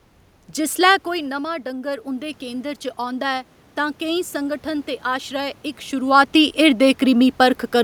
जिसलै कोई नमां डंगर उं'दे केंदर च औंदा ऐ तां केईं संगठन ते आश्रय इक शुरुआती हिरदे कृमि परख